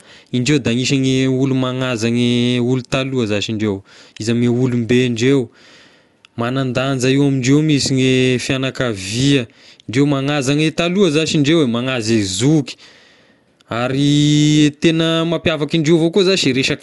indreo da anisan'ny olo manaja gne olo tahoha zashy indreo, izy ame olom-be ndreo, manadanja eo ame indreo mihinsy gne fiagnakavia, ndreo manaja ny taloha zashy indreo eh, manaza e zoky, ary tena mampiavaka indreo avao koa zashy resaky